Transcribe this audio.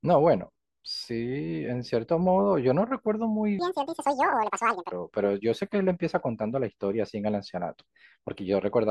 No, bueno, sí, en cierto modo, yo no recuerdo muy bien si él dice soy yo o le pasó a alguien, pero, pero yo sé que él empieza contando la historia así en el ancianato, porque yo recuerdo